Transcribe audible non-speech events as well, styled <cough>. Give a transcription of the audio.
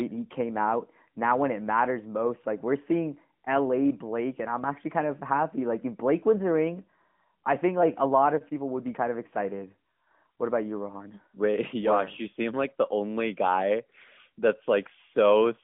He came out now when it matters most. Like we're seeing LA Blake, and I'm actually kind of happy. Like if Blake wins a ring, I think like a lot of people would be kind of excited. What about you, Rohan? Wait, Yash, <laughs> you seem like the only guy that's like so